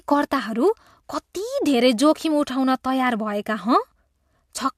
लगानीकर्ताहरू कति धेरै जोखिम उठाउन तयार भएका, हँ?